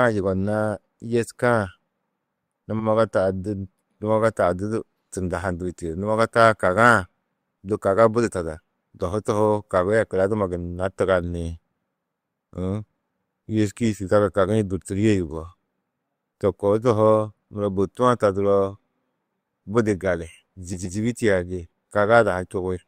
yugonnãà, yêska-ã numaga tada du tunda handuru tîyo. Numaga taa kaga-ã, du kaga budi tadar, dohu tohoo kagi a kuladumma gunna tigani, yêski-ĩ zaga kagi-ĩ durturîe yugó, to koo tohoo, muro bôtu-ã taduroo, budi gali, zîbi tiyaidi, kaga ada ha čubi.